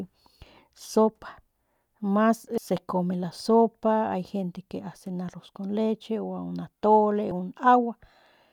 sopa mas es se come la sopa ay gente que arroz con leche o un atole o un agua